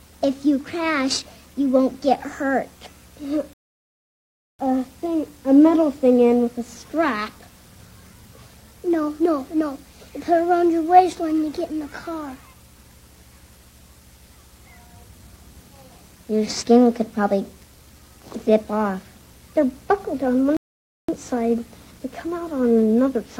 If you crash, you won't get hurt. A thing, a metal thing in with a strap. No, no, no. You put it around your waist when you get in the car. Your skin could probably zip off. They're buckled on one side. They come out on another